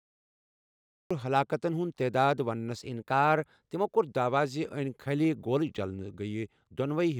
ہَلاکتن ہُنٛد تعداد ونٛنس اِنٛکار، تِمو کوٚر دعوا زِ ٲنہِ كھٕلہِ گولہِ چلنٕہٕ کِنہِ گٔیہٕ دونوے